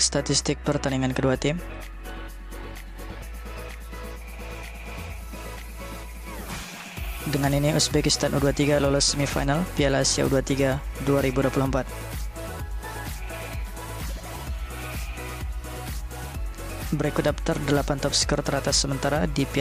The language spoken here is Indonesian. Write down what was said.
statistik pertandingan kedua tim. Dengan ini Uzbekistan U23 lolos semifinal Piala Asia U23 2024. Berikut daftar 8 top skor teratas sementara di Piala